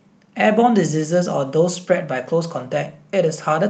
airborne diseases or those spread by close contact it is harder